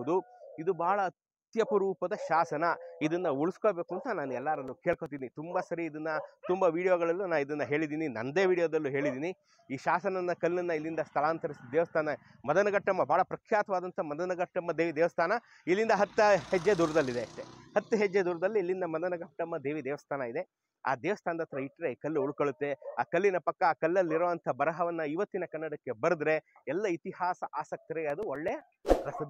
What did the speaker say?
ಇದು ಬಹಳ ಅತ್ಯಪರೂಪದ ಶಾಸನ ಇದನ್ನು ಉಳಿಸ್ಕೋಬೇಕು ಅಂತ ನಾನು ಎಲ್ಲರಲ್ಲೂ ಕೇಳ್ಕೊತೀನಿ ತುಂಬ ಸರಿ ಇದನ್ನು ತುಂಬ ವೀಡಿಯೋಗಳಲ್ಲೂ ನಾನು ಇದನ್ನು ಹೇಳಿದ್ದೀನಿ ನಂದೇ ವಿಡಿಯೋದಲ್ಲೂ ಹೇಳಿದ್ದೀನಿ ಈ ಶಾಸನ ಕಲ್ಲನ್ನು ಇಲ್ಲಿಂದ ಸ್ಥಳಾಂತರಿಸಿದ ದೇವಸ್ಥಾನ ಮದನಘಟ್ಟಮ್ಮ ಭಾಳ ಪ್ರಖ್ಯಾತವಾದಂಥ ಮದನಘಟ್ಟಮ್ಮ ದೇವಿ ದೇವಸ್ಥಾನ ಇಲ್ಲಿಂದ ಹತ್ತು ಹೆಜ್ಜೆ ದೂರದಲ್ಲಿದೆ ಅಷ್ಟೇ ಹತ್ತು ಹೆಜ್ಜೆ ದೂರದಲ್ಲಿ ಇಲ್ಲಿಂದ ಮದನಘಟ್ಟಮ್ಮ ದೇವಿ ದೇವಸ್ಥಾನ ಇದೆ ಆ ದೇವಸ್ಥಾನದ ಹತ್ರ ಇಟ್ಟರೆ ಕಲ್ಲು ಉಳ್ಕೊಳ್ಳುತ್ತೆ ಆ ಕಲ್ಲಿನ ಪಕ್ಕ ಆ ಕಲ್ಲಲ್ಲಿರುವಂಥ ಬರಹವನ್ನು ಇವತ್ತಿನ ಕನ್ನಡಕ್ಕೆ ಬರೆದ್ರೆ ಎಲ್ಲ ಇತಿಹಾಸ ಆಸಕ್ತರಿಗೆ ಅದು ಒಳ್ಳೆಯ